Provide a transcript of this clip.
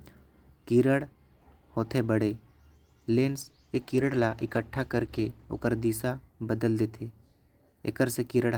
किरण होते। बड़े लेस से किरण ल इकट्ठा करके ओकर दिशा बदल देते। एकर से किरण